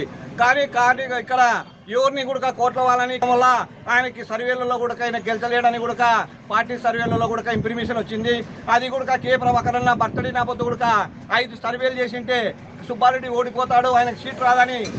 కానీ కార్య ఇక్కడ ఎవరిని కూడా కోట్ల వాళ్ళని వల్ల ఆయనకి సర్వేలలో కూడా ఆయన గెలిచలేడని కూడా పార్టీ సర్వేలలో కూడా ఇన్ఫర్మేషన్ వచ్చింది అది కూడా కే ప్రభాకరన్న బర్త్డే నాపొద్దు కూడా ఐదు సర్వేలు చేసింటే సుబ్బారెడ్డి ఓడిపోతాడు ఆయనకు సీట్ రాదని